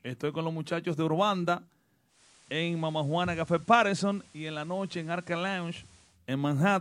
estoy con los muchachos de Urbanda en Mama Juana Café Patterson y en la noche en Arca Lounge en Manhattan